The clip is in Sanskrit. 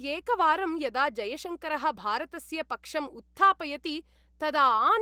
प्रत्येकवारं यदा जयशङ्करः भारतस्य पक्षम् उत्थापयति, तदा